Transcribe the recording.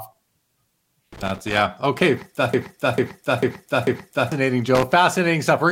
That's yeah. Okay. That, fascinating, Joe. Fascinating stuff. We're